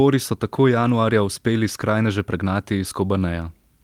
so tako januarja uspeli skrajneže pregnati iz Kobaneja.